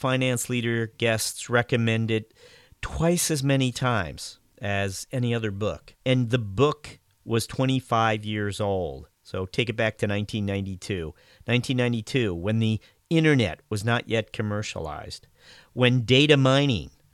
finance leader guests recommended twice as many times as any other book. And the book was 25 years old. So take it back to 1992. 1992, when the internet was not yet commercialized, when data mining